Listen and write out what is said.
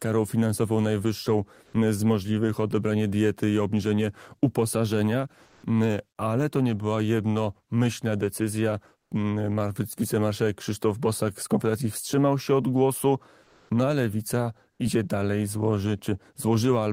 karą finansową najwyższą z możliwych, odebranie diety i obniżenie uposażenia, ale to nie była jednomyślna decyzja. Mm, wicemarszałek Krzysztof Bosak z Konfederacji wstrzymał się od głosu, no a lewica idzie dalej, złoży, czy złożyła